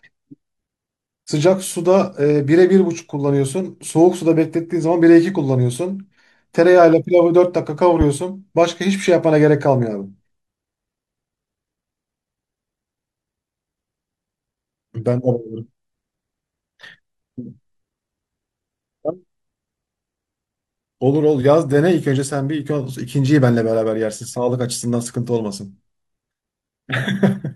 Sıcak suda e, bire bir buçuk kullanıyorsun. Soğuk suda beklettiğin zaman 1'e 2 kullanıyorsun. Tereyağıyla pilavı 4 dakika kavuruyorsun. Başka hiçbir şey yapmana gerek kalmıyor abi. Ben de bayılırım. Olur ol yaz dene ilk önce sen bir ilk- ikinciyi benle beraber yersin. Sağlık açısından sıkıntı olmasın.